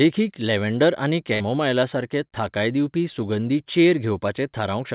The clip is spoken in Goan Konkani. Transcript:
देखीक, लॅव्हँडर आनी कॅमोमायलासारके थाकाय दिवपी सुगंधी चेर घेवपाचें थारावंक